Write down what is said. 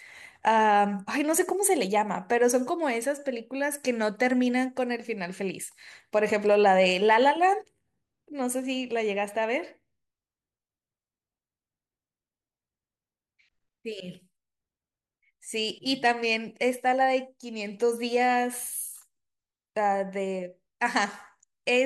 am, ay, no sé cómo se le llama, pero son como esas películas que no terminan con el final feliz. Por ejemplo, la de La La Land, no sé si la llegaste a ver. Sí. Sí, y también está la de Quinientos días, ah, de, ajá, ese